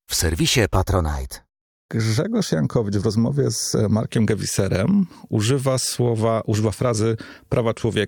w serwisie Patronite. Grzegorz Jankowicz w rozmowie z Markiem Gewiserem używa słowa, używa frazy prawa człowieka,